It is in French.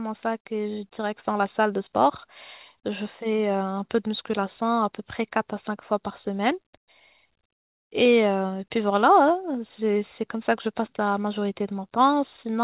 mon sac et je direction la salle de sport. Je fais euh, un peu de musculation à peu près 4 à 5 fois par semaine. Et, euh, et puis voilà, hein, c'est c'est comme ça que je passe la majorité de mon temps. Sinon,